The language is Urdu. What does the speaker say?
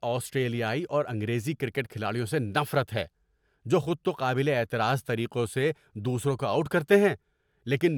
آسٹریلیائی اور انگریزی کرکٹ کھلاڑیوں سے نفرت ہے جو خود تو قابلِ اعتراض طریقوں سے دوسروں کو آؤٹ کرتے ہیں لیکن